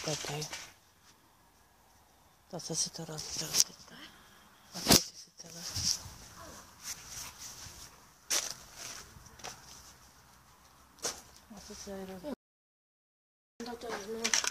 Zase si to rozdělal. To se rozhodíro. No to je jedno.